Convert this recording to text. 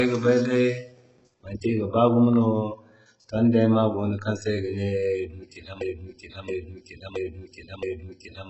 ayga bay day manki iga baa gumo no. Tonde maa gono kan se igane Burkina-may-haɲa,